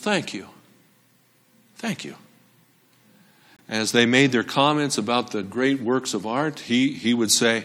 thank you. Thank you. As they made their comments about the great works of art, he, he would say,